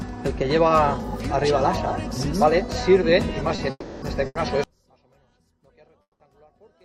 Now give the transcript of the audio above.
el que lleva arriba la asa, ¿vale? Sirve, y más en este caso es más o menos lo que es rectangular, porque al llevar